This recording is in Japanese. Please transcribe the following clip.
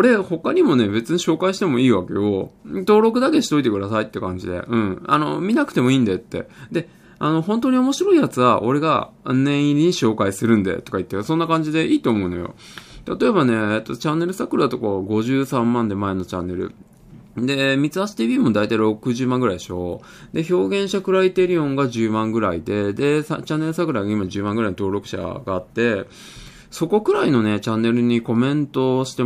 俺、他にもね、別に紹介してもいいわけよ。登録だけしといてくださいって感じで。うん。。あの、見なくてもいいんでって。で、あの、本当に面白いやつは、俺が念入りに紹介するんで、とか言って、そんな感じでいいと思うのよ。例えばね、えっと、チャンネル桜とか53万で前のチャンネル。で、三橋 TV も大体60万ぐらいでしょ。で、表現者クライテリオンが10万ぐらいで、で、チャンネル桜が今10万ぐらいの登録者があって、そこくらいのね、チャンネルにコメントして